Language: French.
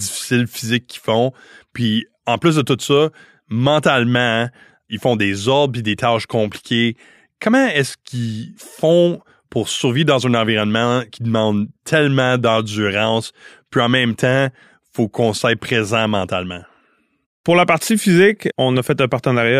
difficile physique qu'ils font. Puis, en plus de tout ça, mentalement, ils font des ordres et des tâches compliquées. Comment est-ce qu'ils font pour survivre dans un environnement qui demande tellement d'endurance, puis en même temps, faut qu'on soit présent mentalement? Pour la partie physique, on a fait un partenariat